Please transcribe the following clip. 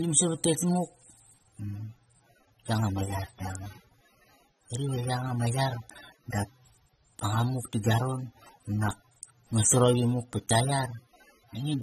ngiam savat tetk muk yanga ma yar yanga. Qari va yanga ma yar dap anga muk ta gia ron unak, nga sarok imuk pat tka yar Ainge